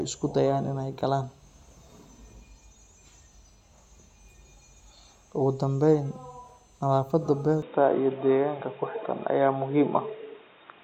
isku dayayaan inay galaan. Ugu dambayn, nadaafadda beerta iyo deegaanka ku xeeran ayaa muhiim ah.